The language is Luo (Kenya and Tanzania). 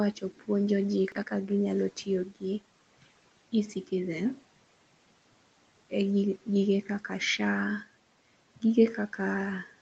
owacho puonjoji kaka ginyalo tiyo gi eCitizen e gige kaka SHA, gige kaka